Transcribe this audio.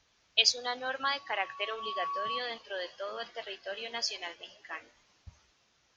Es una norma de carácter obligatorio dentro de todo el territorio nacional mexicano.